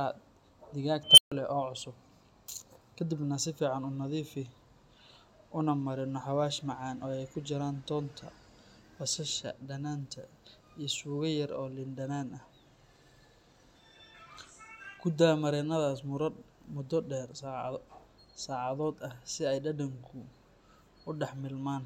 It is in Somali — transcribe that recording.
digaag leh oo cusub. Ka dibna si fiican u nadiifi, una marinno xawaash macaan oo ay ku jiraan toonta, basasha, dhanaanta, iyo suugo yar oo liin dhanaan ah. Ku daa marinadaas muddo dhowr saacadood ah si ay dhadhanka ugu